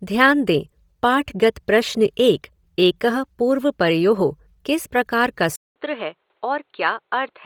ध्यान दें, पाठगत प्रश्न एक, एकः पूर्वपरयोः, किस प्रकार का सूत्र है और क्या अर्थ